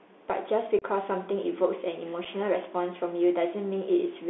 but just because something evokes an emotional response from you doesn't mean it is